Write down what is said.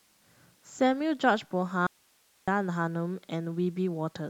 Samuel George Bonham Faridah Hanum and Wiebe Wolters